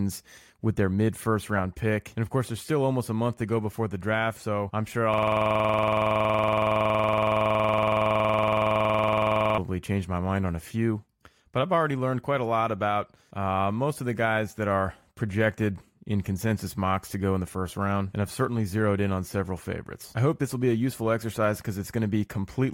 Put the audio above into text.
with their mid first round pick. And of course, there's still almost a month to go before the draft, so I'm sure I'll probably change my mind on a few. But I've already learned quite a lot about uh, most of the guys that are projected in consensus mocks to go in the first round, and I've certainly zeroed in on several favorites. I hope this will be a useful exercise because it's going to be completely